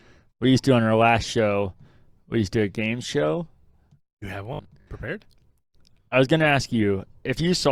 We used to on our last show. We used to do a game show. You have one prepared? I was gonna ask you if you saw